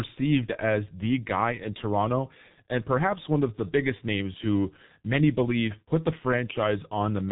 perceived as the guy in Toronto, and perhaps one of the biggest names who many believe put the franchise on the